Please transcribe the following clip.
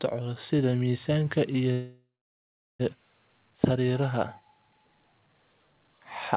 culus sida miisaska iyo sariiraha.